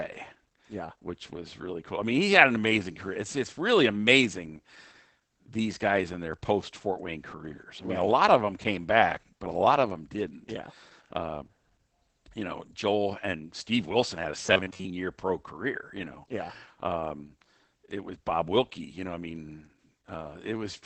Yeah, which was really cool. I mean, he had an amazing career. It's it's really amazing these guys in their post Fort Wayne careers. I mean, right. a lot of them came back, but a lot of them didn't. Yeah. Uh, you know, Joel and Steve Wilson had a 17 year pro career, you know. Yeah. Um, it was Bob Wilkie, you know, I mean, uh, it was